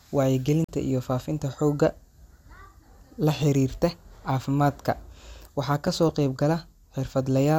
wacyigelinta iyo faafinta xooga la xiriirta caafimaadka. Waxaa kasoo qeyb gala xirfadlayaal